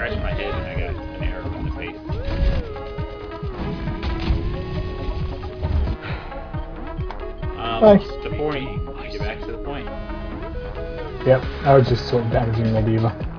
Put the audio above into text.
my head and I got an arrow in the face. Um, Bye. the point. Get back to the point. Yep, I was just sort of damaging my diva.